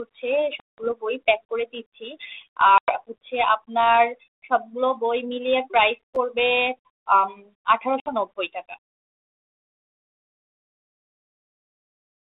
হচ্ছে বই প্যাক করে দিচ্ছি আর হচ্ছে আপনার সবগুলো বই মিলিয়ে প্রাইস পড়বে আম আঠারোশো নব্বই টাকা